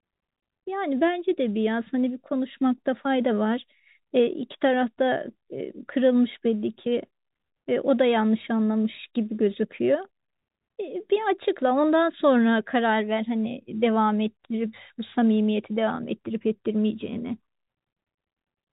Yani bence de bir yaz hani bir konuşmakta fayda var. E, iki tarafta kırılmış belli ki. E, o da yanlış anlamış gibi gözüküyor. E, Bir açıkla ondan sonra karar ver hani devam ettirip bu samimiyeti devam ettirip ettirmeyeceğini.